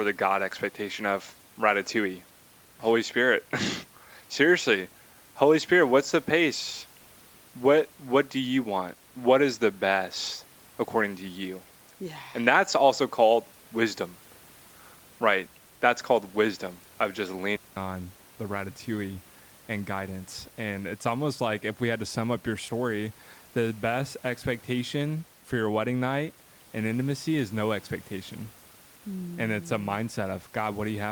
the God expectation of Ratatouille, Holy Spirit. Seriously, Holy Spirit, what's the pace? What what do you want? What is the best according to you? Yeah. And that's also called wisdom. Right. That's called wisdom of just leaning on the ratatouille and guidance. And it's almost like if we had to sum up your story, the best expectation for your wedding night and intimacy is no expectation. Mm. And it's a hmm. mindset of God, what do you have